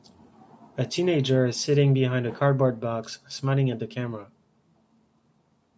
A teenager is sitting behind a cardboard box smiling at the camera.